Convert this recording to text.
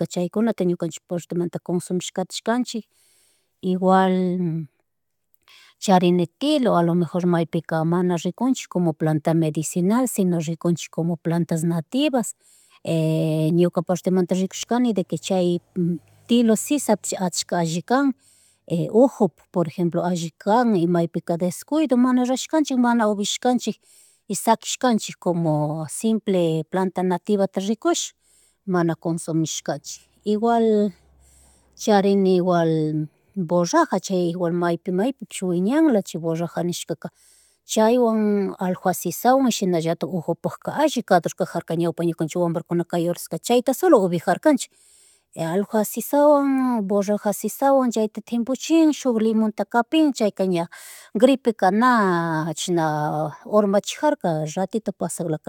chaykunata ñukanchik partimanta consumishkatishkanchik igual charini, tilo, alomejro maypika mana riknchik como planta medicinal sino rikunchik como plantas nativas, ñukapartemanta rikushkani de que chay tilo sisata akca alli kan ujupuk por ejemplo: alli kan maypika descuydo mana rashkanchik, mana upiashkanchik, y sakishkanchik como simple planta nativa rikush mana konsumishkanchik igual, charini igual borraja chay igual maypi, maypipish wiñanla chay borraja nishkaka chaywan aljua sisawan shinallatik ojupuka alli kadorkajarka ñaewpa ñukanchi wambra kuna kay huras chayta solo upiarjakanchik. Aljua sisawan borraja sisawan chayta timbuchin suk limonta kapin chayka ña, gripe ka na chishna urmachijarka ratitu pasharlakajarka